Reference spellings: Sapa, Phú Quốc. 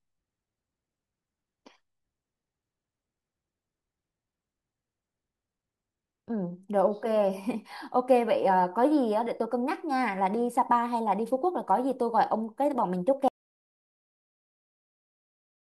ừ rồi ok ok vậy ờ, có gì á để tôi cân nhắc nha là đi Sapa hay là đi Phú Quốc là có gì tôi gọi ông cái bọn mình chốt kèo